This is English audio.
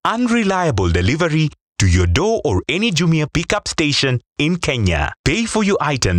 and reliable delivery to your door or any Jumia pickup station in Kenya. Pay for your items